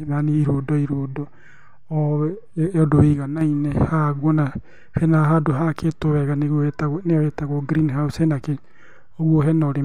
yaani irũndo irũndo, o ũndũ wũiganaine, haha nguona hena handũ hakĩtwo wega nĩyo ĩtagwo green house ĩna kĩ, ũguo hena ũrĩmi